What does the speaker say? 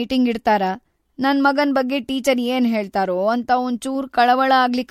meeting ಇಡ್ತಾರ, ನನ್‌ ಮಗನ್‌ ಬಗ್ಗೆ ಟೀಚರ್‌ ಏನ್‌ ಹೇಳ್ತಾರೊ ಅಂತ ಒಂಚೂರ್ ಕಳವಳ